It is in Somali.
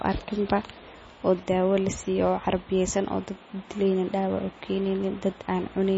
laarkin ba , oo dawo lasiye , sifican logataxadaro